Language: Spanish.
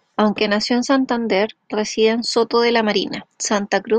Aunque nació en Santander, reside en Soto de la Marina, Santa Cruz